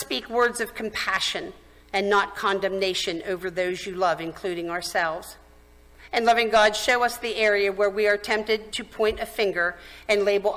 speak words of compassion and not condemnation over those you love, including ourselves. And loving God, show us the area where we are tempted to point a finger and label